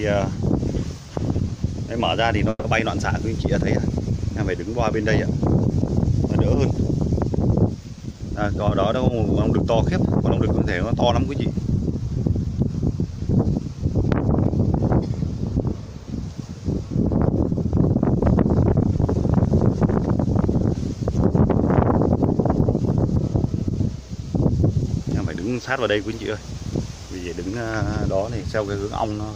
ờ, mở ra thì nó bay loạn xạ quý chị đã thấy em phải đứng qua bên đây ạ nó đỡ hơn à, đó đó đâu con đực to khiếp con đực có thể nó to lắm quý chị đứng sát vào đây quý anh chị ơi vì đứng à, đó thì theo cái hướng ong nó